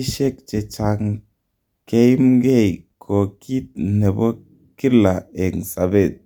Saishek chechang keimgei ko kiit nebo kila eng sabet